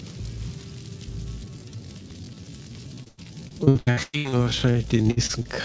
Und da kriegen wir wahrscheinlich den nächsten